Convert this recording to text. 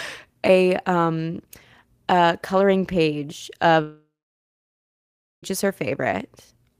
a um uh, coloring page of is her favorite,